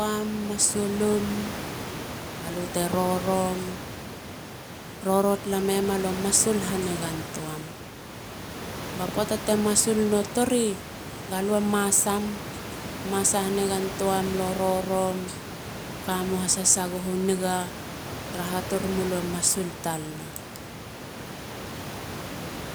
masulim. balute rorom. roro talameyema lue masul hanigantuam. ba puata te masul nu tori. galue masam. masa hanigantoam. lue rorom. Kammu hahasagoho niga tara ha tori mulu e masul talana.